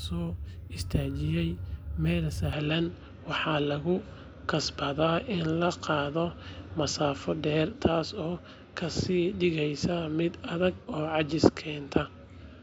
soo istaajiyo meel sahlan, waxaana lagu khasbanaa in la qaado masaafo dheer, taasoo ka sii dhigeysa mid adag oo caajis keenta.